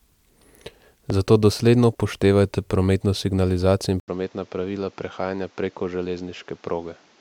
Zato dosledno upoštevajte prometno signalizacijo in prometna pravila prehajanja preko železniške proge!